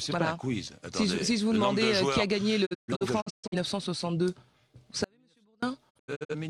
c'est pas un quiz. si, je, vous demandais euh, qui a gagné le, Tour de France en 1962 vous savez, Bourdin